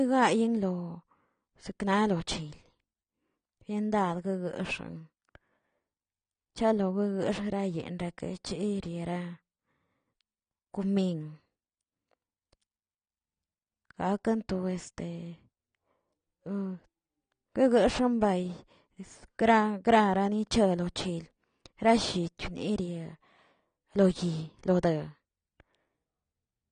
chigayi lon seknalo chi, biendsad gueguexan chalonguexayeran keche riera komin, gakntoꞌ este peguexan bay eskra kragarani nichelo chil rashi nijeria lo yi, lo daa,